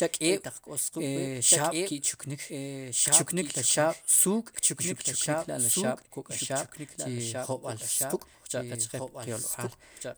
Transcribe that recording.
ek'taq k'o squk'puq wi' k'eeb'xaab' ki'chuknik kchuknik li xaab' suuk' i xuq kchuknik la' li xaab'kok'axaab' chu jo'bál squk' kuj cha'qe